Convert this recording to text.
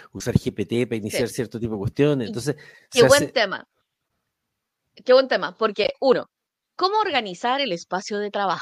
usar GPT para iniciar cierto tipo de cuestiones. Entonces, qué buen tema. Qué buen tema, porque uno, ¿cómo organizar el espacio de trabajo?